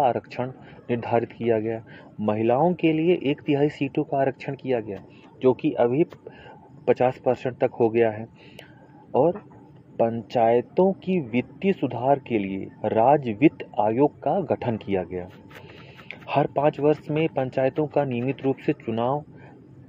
आरक्षण निर्धारित किया गया महिलाओं के लिए एक तिहाई सीटों का आरक्षण किया गया जो कि अभी पचास परसेंट तक हो गया है और पंचायतों की वित्तीय सुधार के लिए राज्य वित्त आयोग का गठन किया गया हर पाँच वर्ष में पंचायतों का नियमित रूप से चुनाव